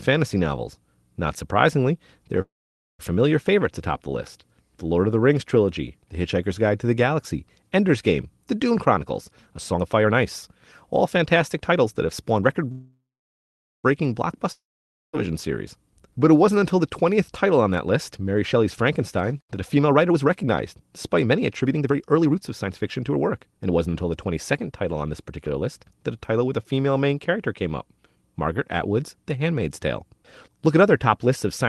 fantasy novels. Not surprisingly, there are familiar favorites atop the list The Lord of the Rings trilogy, The Hitchhiker's Guide to the Galaxy, Ender's Game, The Dune Chronicles, A Song of Fire and Ice. All fantastic titles that have spawned record breaking blockbusters television series. But it wasn't until the 20th title on that list, Mary Shelley's Frankenstein, that a female writer was recognized, despite many attributing the very early roots of science fiction to her work. And it wasn't until the 22nd title on this particular list that a title with a female main character came up Margaret Atwood's The Handmaid's Tale. Look at other top lists of